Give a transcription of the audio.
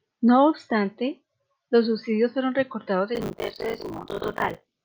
No obstante, los subsidios sólo fueron recortados en un tercio de su monto total.